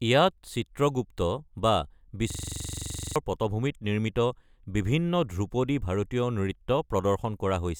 ইয়াত চিত্ৰগুপ্ত বা পটভূমিত নিৰ্মিত বিভিন্ন ধ্ৰুপদী ভাৰতীয় নৃত্য প্ৰদৰ্শন কৰা